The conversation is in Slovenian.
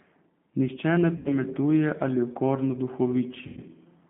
Nihče ne pametuje ali okorno duhoviči.